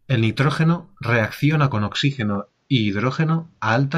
El nitrógeno reacciona con O y H a altas